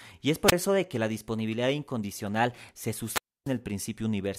Y es por eso de que la disponibilidad incondicional se el principio universal